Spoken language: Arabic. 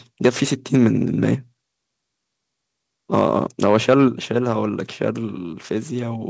جاب فيه ستين من المية اه اه. هو شال شال هقول لك شال فيزياء